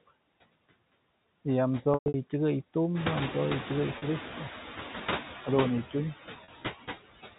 y amso'o yë tyëkay tumbë amso'o yë tyëkë jadi'ijpë jadun yë tyun.